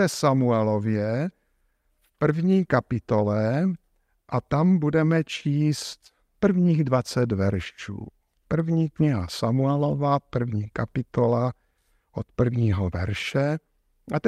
Samuelově, v první kapitole a tam budeme číst prvních 20 veršů. První kniha Samuelova, první kapitola od prvního verše. A ten